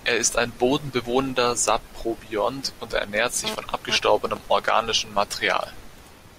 Er ist ein bodenbewohnender Saprobiont und ernährt sich von abgestorbenem organischem Material.